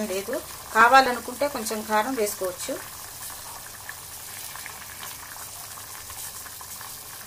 లేదు కావాలనుకుంటే కొంచెం కారం వేసుకోవచ్చు